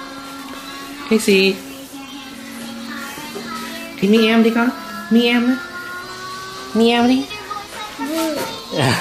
Casey mi em đi con Mi em đấy Mi em đi